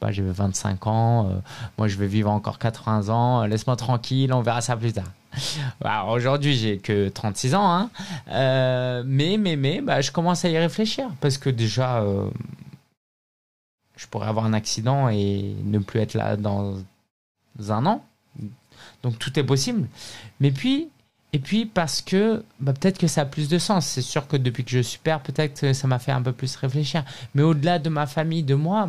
pas, j'ai 25 ans, euh, moi je vais vivre encore 80 ans, euh, laisse-moi tranquille, on verra ça plus tard. Alors aujourd'hui, j'ai que 36 ans, hein, mais mais mais, bah, je commence à y réfléchir parce que déjà, je pourrais avoir un accident et ne plus être là dans un an. Donc tout est possible. Mais puis, et puis parce que bah, peut-être que ça a plus de sens. C'est sûr que depuis que je suis père, peut-être que ça m'a fait un peu plus réfléchir. Mais au-delà de ma famille, de moi,